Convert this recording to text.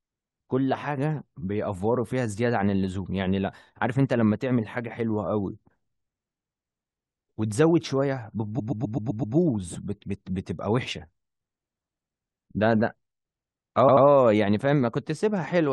كل حاجة بيأفوروا فيها زيادة عن اللزوم يعني لا عارف أنت لما تعمل حاجة حلوة قوي وتزود شوية بتبوظ بت بت بتبقى وحشة ده ده اه يعني فاهم ما كنت سيبها حلوة